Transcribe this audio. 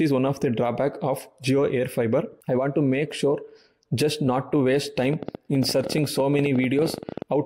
is one of the drawback of Jio Air Fiber. I want to make sure just not to waste time in searching so many videos how